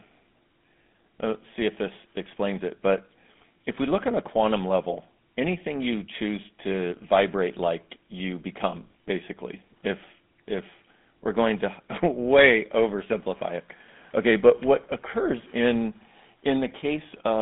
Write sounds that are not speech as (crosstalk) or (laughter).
uh, see if this explains it, but if we look on a quantum level, anything you choose to vibrate like you become basically. If if we're going to (laughs) way oversimplify it. Okay, but what occurs in in the case